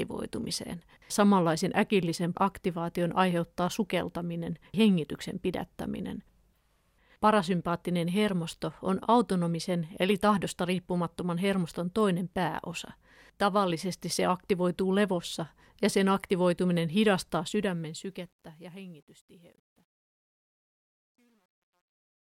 aktivoitumiseen. Samanlaisen äkillisen aktivaation aiheuttaa sukeltaminen, hengityksen pidättäminen. Parasympaattinen hermosto on autonomisen eli tahdosta riippumattoman hermoston toinen pääosa. Tavallisesti se aktivoituu levossa ja sen aktivoituminen hidastaa sydämen sykettä ja hengitystiheyttä. Kylmässä tai